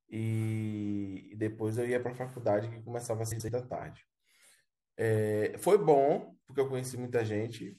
e e depois eu ia para a faculdade, que começava às 6 da tarde. Foi bom, porque eu conheci muita gente.